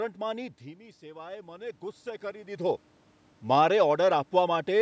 રેસ્ટોરન્ટમાંની ધીમી સેવાએ મને ગુસ્સે કરી દીધો. મારો ઓર્ડર આપવા માટે